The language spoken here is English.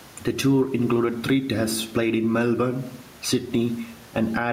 The tour included three Tests played in Melbourne, Sydney and